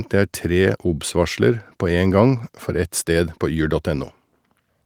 det er tre obs-varsler på én gang for ett sted på yr.no.